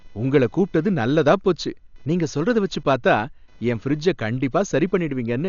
உங்கள கூப்பிட்டது நல்லதா போச்சு! நீங்க சொல்றத வச்சு பார்த்தா என் ஃபிரிட்ஜ கண்டிப்பா சரி பண்ணிடுவீங்கன்னு